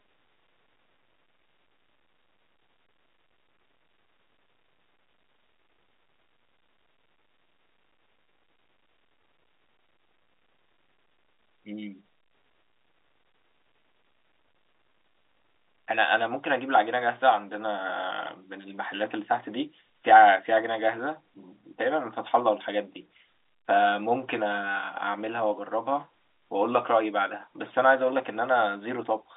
مم. انا انا ممكن اجيب العجينه جاهزه عندنا من المحلات اللي تحت دي في ع- في عجينه جاهزه تقريبا من فتح الله والحاجات دي فممكن أ- اعملها واجربها واقول لك رايي بعدها بس انا عايز اقول لك ان انا زيرو طبخ